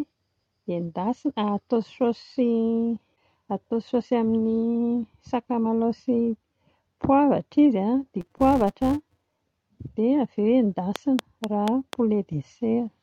dia endasina hatao saosy hatao saosy amin'ny sakamalaho sy poivatra izy a dipoavatra dia avy eo endasina raha poulet de chair